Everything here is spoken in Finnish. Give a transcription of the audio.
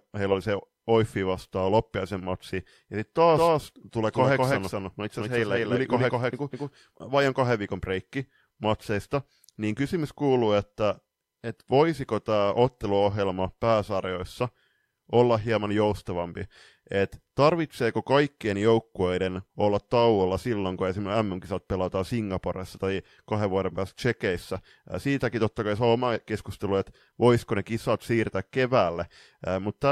heillä oli se Oiffi vastaan loppiaisen matsi. Ja sitten taas tulee kahdeksan, no itse asiassa heillä yli kahdeksan, niin vajan kahden viikon breikki matseista, niin kysymys kuuluu, että, et voisiko tämä otteluohjelma pääsarjoissa – olla hieman joustavampi. Että tarvitseeko kaikkien joukkueiden olla tauolla silloin, kun esimerkiksi MM-kisat pelataan Singaporessa tai kahden vuoden päästä Tsekeissä. Siitäkin totta kai se on oma keskustelu, että voisiko ne kisat siirtää keväälle. Mutta